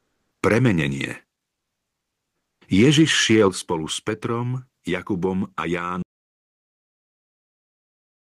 Premenenie Ježiš šiel spolu s Petrom, Jakubom a Jánom